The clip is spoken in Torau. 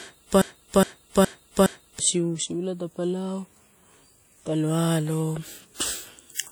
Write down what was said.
papara sivusivu elai taupe lao elai pa alo.